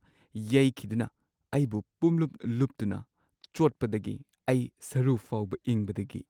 ꯌꯩꯈꯤꯗꯨꯅ ꯑꯩꯕꯨ ꯄꯨꯡꯂꯨꯞ-ꯂꯨꯞꯇꯨꯅ ꯆꯣꯠꯄꯗꯒꯤ ꯏꯩ ꯁꯔꯨ ꯐꯥꯎꯕ ꯏꯪꯕꯗꯒꯤ